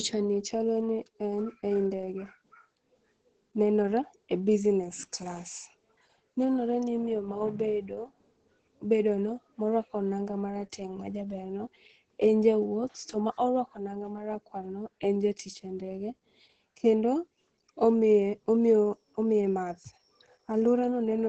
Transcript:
Pichani chalo ni en ei ndege, nenore e business class. Nenore ni miyo ma obedono ma orwako nanga marateng' majaberno en jawuoth to morwako nanga marakwarno en jatich e ndege kendo omiye math. Alworano nenore